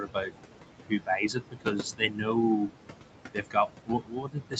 about who buys it because they know they've got what, what did they say?